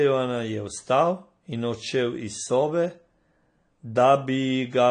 oklevanja je vstal in odšel iz sobe, da bi ji ga